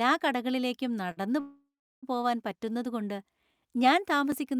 കടകളിലേക്കും നടന്നു പോവാന്‍ പറ്റുന്നതുകൊണ്ട് ഞാൻ താമസിക്കുന്ന